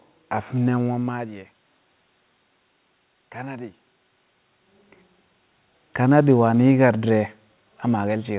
a fi̱m ne̱ mo̱ mu̱ maashi e̱ kanadi̱, kanadi̱ wani̱ yi̱kar di̱re̱ a maake̱l shi̱ɪr